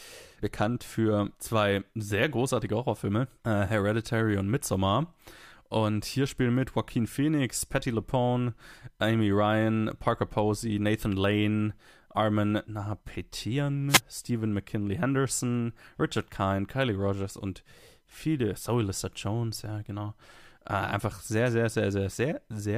Bekannt für zwei sehr großartige Horrorfilme, äh, Hereditary und Midsommar. Und hier spielen mit Joaquin Phoenix, Patty LePone, Amy Ryan, Parker Posey, Nathan Lane, Armin Nahapetian, Stephen McKinley Henderson, Richard Kine, Kylie Rogers und viele. Zoe Lister Jones, ja, genau. Äh, einfach sehr, sehr, sehr, sehr, sehr, sehr